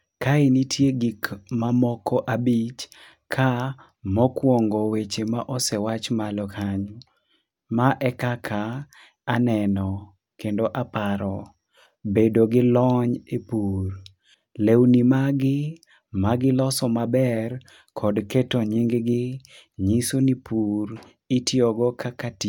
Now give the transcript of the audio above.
kae nitie gik mamoko abich, ka mokwongo weche ma osewach malo kanyo. Ma e kaka aneno kendo aparo. Bedo gi lony e pur: lewni magi magiloso maber kod keto nying gi nyiso ni pur itiyogo kaka